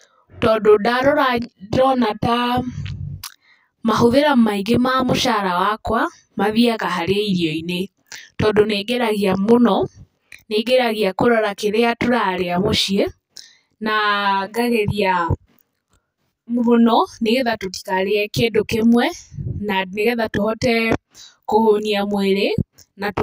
tondũ ndarora ndona ta mahũthĩra maingĩ ma mũcara wakwa mathiaga harĩ irio-inĩ. Tondu nĩngeragia mũno, nĩ ngeragia kũrora kĩrĩa tũrarĩa mũciĩ na ngageria mũno nĩgetha tũtikarĩe kĩndu kĩmwe na nĩgetha tuhote kũhũnia mwĩrĩ na